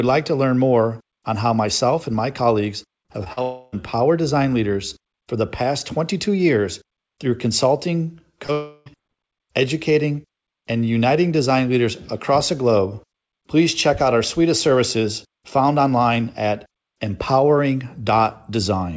like to learn more on how myself and my colleagues have helped empower design leaders for the past 22 years through consulting, coaching, educating, and uniting design leaders across the globe, please check out our suite of services found online at empowering.design.